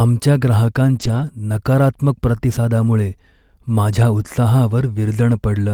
आमच्या ग्राहकांच्या नकारात्मक प्रतिसादामुळे माझ्या उत्साहावर विरजण पडलं